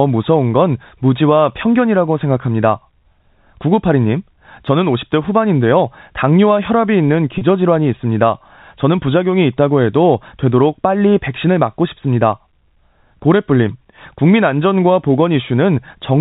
무서운 건 무지와 편견이라고 생각합니다. 9982님, 저는 50대 후반인데요. 당뇨와 혈압이 있는 기저질환이 있습니다. 저는 부작용이 있다고 해도 되도록 빨리 백신을 맞고 싶습니다. 고래뿔님, 국민 안전과 보건 이슈는